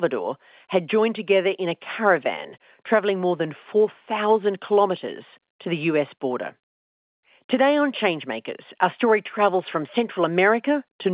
Salvador had joined together in a caravan travelling more than 4,000 kilometres to the US border. Today on Changemakers, our story travels from Central America to